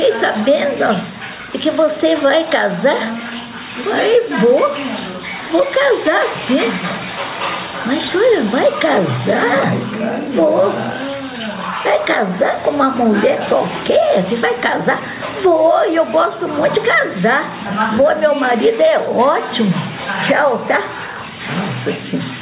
sabendo que você vai casar. Eu falei, vou você? Mas olha, vai casar? Vou. Vai casar com uma mulher qualquer? Você vai casar? Vou, eu gosto muito de casar. Vou, meu marido é ótimo. Tchau, tá?